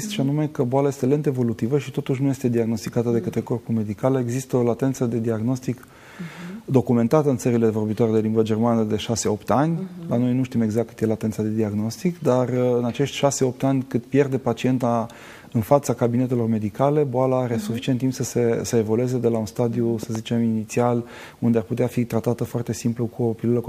mm -hmm. și mhm. anume că boala este lent evolutivă și totuși nu este diagnosticată de mhm. către corpul medical. Există o latență de diagnostic documentată în țările vorbitoare de limba germană de 6-8 ani. Uh-huh. La noi nu știm exact cât e latența de diagnostic, dar uh, în acești 6-8 ani cât pierde pacienta în fața cabinetelor medicale, boala are uh-huh. suficient timp să se să evolueze de la un stadiu, să zicem, inițial, unde ar putea fi tratată foarte simplu cu o pilulă